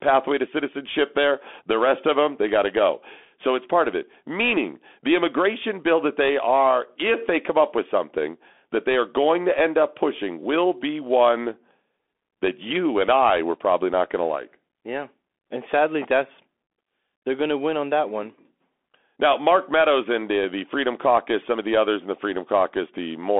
pathway to citizenship there. The rest of them, they got to go. So it's part of it. Meaning the immigration bill that they are, if they come up with something that they are going to end up pushing, will be one that you and I were probably not going to like. Yeah. And sadly, that's they're going to win on that one. Now, Mark Meadows and the, the Freedom Caucus, some of the others in the Freedom Caucus, the more